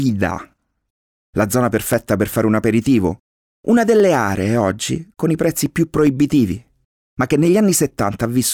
la zona perfetta per fare un aperitivo, una delle aree oggi con i prezzi più proibitivi, ma che negli anni 70 ha visto